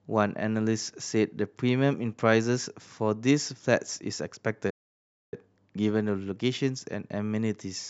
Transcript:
one analyst said the premium in prices for these flats is expected given the locations and amenities